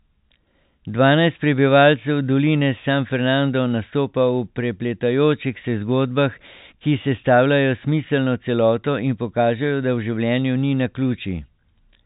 Dvanajst prebivalcev doline San Fernando nastopa v prepletajočih se zgodbah, ki sestavljajo smiselno celoto in pokažejo, da v življenju ni naključij.